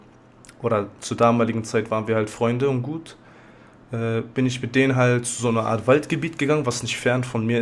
oder zur damaligen Zeit waren wir halt Freunde und gut, äh, bin ich mit denen halt zu so einer Art Waldgebiet gegangen, was nicht fern von mir